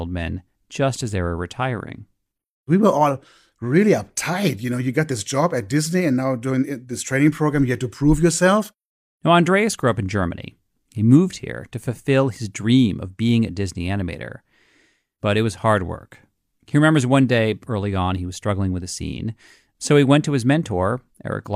old men just as they were retiring. We were all really uptight. You know, you got this job at Disney, and now doing this training program, you had to prove yourself. Now, Andreas grew up in Germany. He moved here to fulfill his dream of being a Disney animator, but it was hard work. He remembers one day early on, he was struggling with a scene, so he went to his mentor, Eric